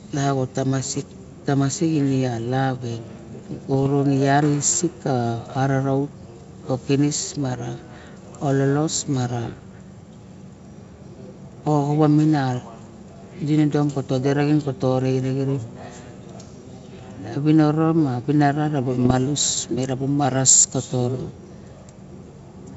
nao nan ma tamasik ine lav me orong yat isik aravat ko kinis mara ololos mara oxavat a dinidom ka todi torei ma viniro ma vinira ama imalus raba mares ka